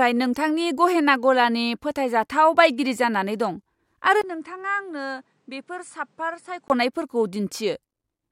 नोंथांनि गहेना गलानि फोथायजाथाव बायगिरि जानानै दं, आरो नोंथाङा आंनो बेफोर साबपार सायख'नायफोरखौ दिन्थियो?